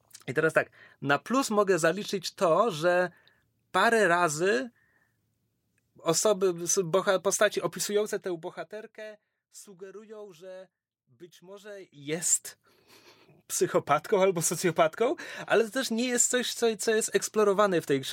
I teraz tak, na plus mogę zaliczyć to, że parę razy osoby, postaci opisujące tę bohaterkę sugerują, że być może jest psychopatką albo socjopatką, ale to też nie jest coś, co, co jest eksplorowane w tej